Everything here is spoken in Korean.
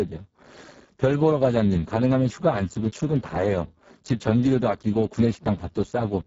돼요. 별 보러 가자님, 가능하면 휴가 안 쓰고 출근 다 해요. 집 전기료도 아끼고 구내식당 밥도 싸고